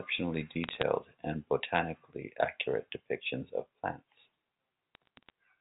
exceptionally detailed and botanically accurate depictions of plants.